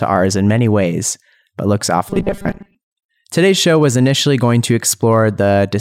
ours in many ways, but looks awfully different. Today's show was initially going to explore the